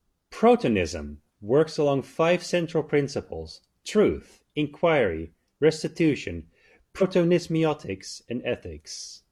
Protonism works along five central principles: truth, inquiry, restitution, protonismiotics, and ethics.